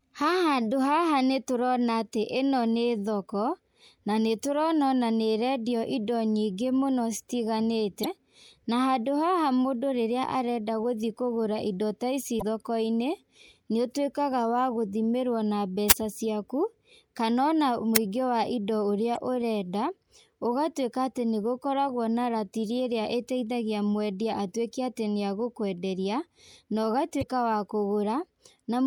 Haha handũ haha nĩtũrona atĩ ĩno nĩ thoko, na nĩtũrona ona nĩrendio indo nyingĩ mũno citiganĩte, na handũ haha mũndũ rĩrĩa arenda gũthi kũgũra indo ta ici thoko-inĩ, nĩũtuĩkaga wa gũthimĩrwo na mbeca ciaku, kana ona mũingĩ wa indo ũrĩa ũrenda, ũgatuĩka atĩ nĩgũkoragwo na ratiri ĩrĩa ĩteithagia mwendia atuĩke atĩ nĩagũkwenderia, na ũgatuĩka wa kũgũra, na